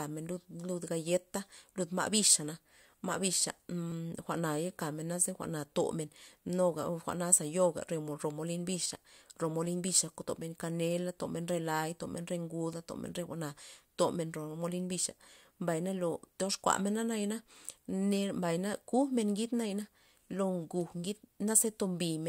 lud- lud gayeta kud ma' bixa na ma' bixa jwa'na ye kamen naze jwa'na tomen nuga jwa'na ze yoga re- ro molin bixa ro molin bixa tomen kanela' tomen re la'y tomen re nguda tomen re jwa'na tomen ro molin bixa mbay na lo toxkuamen nayana ner- mbay na kujmen ngid na nera lo ngud ngid zera tom bimen